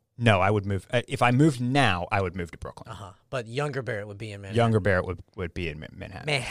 No, I would move. Uh, if I moved now, I would move to Brooklyn. Uh huh. But younger Barrett would be in Manhattan. Younger Barrett would, would be in Manhattan.